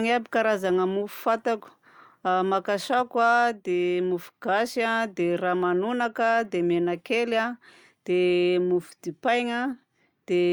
aby karazagna mofo fantako: makasaoko a, dia mofogasy a, dia ramanonaka dia menakely a, dia mofo dipaingna,